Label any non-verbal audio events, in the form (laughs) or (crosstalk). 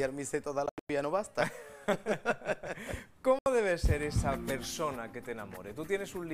mi sed toda la lluvia no basta. (laughs) ¿Cómo debe ser esa persona que te enamore? ¿Tú tienes un